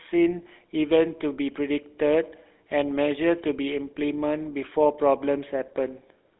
event to be predicted and measure to be implemented before problems happen